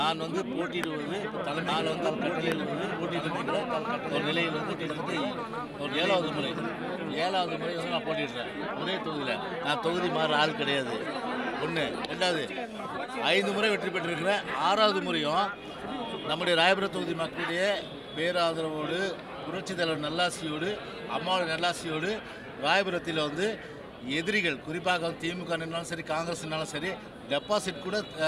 நான் வந்து போட்டியிடுவது தலைமை கழகத்தால் கட்டளையிடப்பட்டு போட்டியிடுகின்ற ஒரு நிலையில் வந்து கிட்டத்தட்ட ஏழாவது முறை ஏழாவது முறை வந்து நான் போட்டியிடுறேன் ஒரே தொகுதியில் நான் தொகுதி மாற ஆள் கிடையாது ஒன்று ரெண்டாவது ஐந்து முறை வெற்றி பெற்றிருக்கிறேன் ஆறாவது முறையும் நம்முடைய ராயபுரம் தொகுதி மக்களிடையே பேராதரவோடு புரட்சி தலைவர் நல்லாசியோடு அம்மாவோட நல்லாசியோடு ராயபுரத்தில் வந்து எதிரிகள் குறிப்பாக திமுக நின்னாலும் சரி காங்கிரஸ்னாலும் சரி டெபாசிட் கூட